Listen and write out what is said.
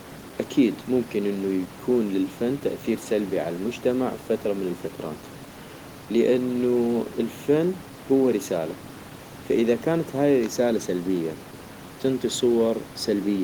اكيد ممكن يكون للفن تأثير سلبي عالمجتمع بفترة من الفترات - لانو الفن هو رسالة، فاذا كانت هاي الرسالة سلبية ، تنطي صور سلبية